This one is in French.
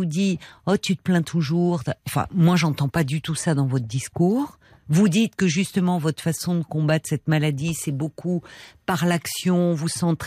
dit oh tu te plains toujours, enfin moi j'entends pas du tout ça dans votre discours. Vous dites que justement votre façon de combattre cette maladie, c'est beaucoup par l'action, vous sentez très